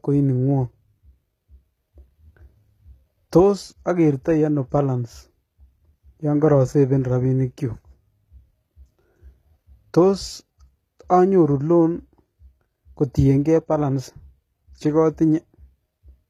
ining'wong, toos okertoi anoo balance yoon korosefen rabinikyuk, toos onyoru loan kotieng'e balance chekotinye.